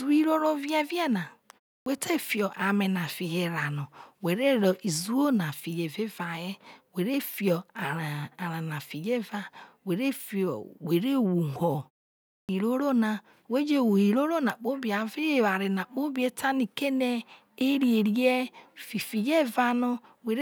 iroro vie vie na whe te fi ame na fio erano we ve ro iziwo na fi ho eva ye were fio ara na fi ye era where hu o iroro na weje uwo iroro na kpobi no atanikene ererie fifiye eva no whe